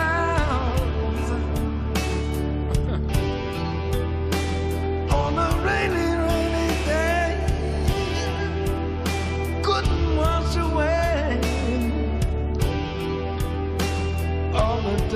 the